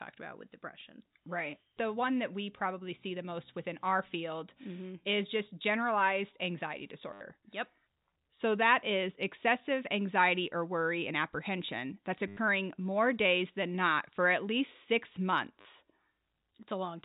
talked about with depression. Right. The one that we probably see the most within our field mm-hmm. is just generalized anxiety disorder. Yep. So that is excessive anxiety or worry and apprehension that's occurring more days than not for at least six months. It's a long